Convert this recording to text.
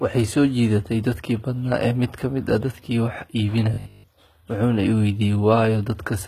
waxay soo jiidatay dadkii badnaa ee mid ka mid ah dadkii wax iibinayay, wuxuuna i weydiiyay 'waa ayo dadka